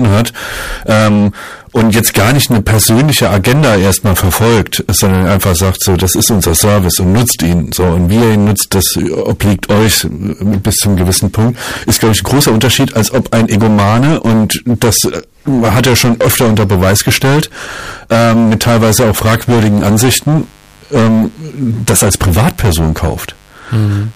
hat, ähm, und jetzt gar nicht eine persönliche Agenda erstmal verfolgt, sondern einfach sagt, so, das ist unser Service und nutzt ihn so und wie ihr ihn nutzt, das obliegt euch bis zum gewissen Punkt, ist, glaube ich, ein großer Unterschied, als ob ein Egomane und das hat er schon öfter unter Beweis gestellt, ähm, mit teilweise auch fragwürdigen Ansichten, ähm, das als Privatperson kauft. Mhm.